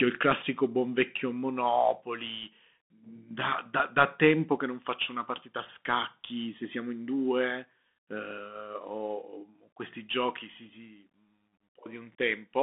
il classico buon vecchio Monopoli. Da, da- da tempo che non faccio una partita a scacchi, se siamo in due, eh, o, o questi giochi, sì, sì, un po' di un tempo.